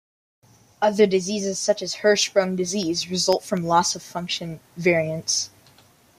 Other diseases, such as Hirschsprung disease, result from loss-of-function variants.